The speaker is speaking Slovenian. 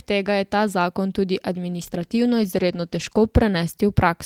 tega je ta zakon tudi administrativno izredno težko prenesti v prakso.